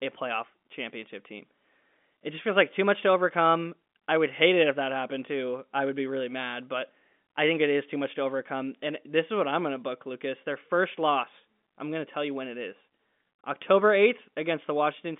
a playoff championship team. It just feels like too much to overcome. I would hate it if that happened too. I would be really mad, but I think it is too much to overcome. And this is what I'm going to book, Lucas. Their first loss, I'm going to tell you when it is October 8th against the Washington